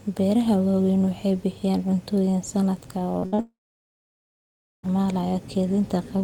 Beeraha waaweyni waxay bixiyaan cunto sanadka oo dhan isticmaalayo kaydinta